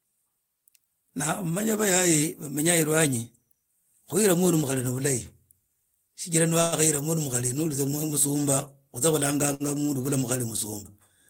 na mumanye bayayi bamenya elwanyi khuhira mundu mukhari ni bulahi shijira ni wa khahira mundu mukhari ni wakhalula mubusumba khulanganga mundu ubula mukhali musumba